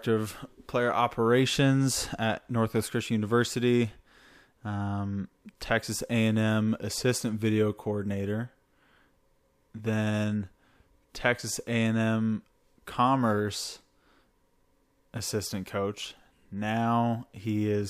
of player operations at Northwest Christian University, um, Texas A&M assistant video coordinator, then Texas A&M commerce assistant coach, now. He is